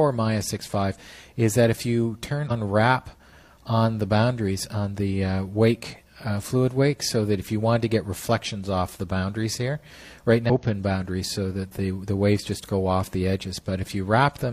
Maya 6.5 is that if you turn on wrap on the boundaries on the uh, wake uh, fluid wake so that if you wanted to get reflections off the boundaries here Right open boundaries so that the, the waves just go off the edges. But if you wrap them,